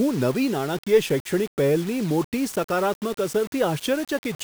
હું નવી નાણાકીય શૈક્ષણિક પહેલની મોટી સકારાત્મક અસરથી આશ્ચર્યચકિત